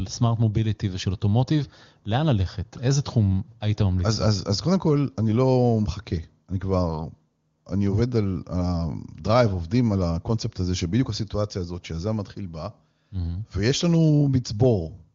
סמארט מוביליטי ושל אוטומוטיב, לאן ללכת? איזה תחום היית ממליץ? אז, אז, אז קודם כל, אני לא מחכה. אני כבר, אני עובד על הדרייב, עובדים על הקונספט הזה, שבדיוק הסיטואציה הזאת שיזם מתחיל בה, mm-hmm. ויש לנו מצבור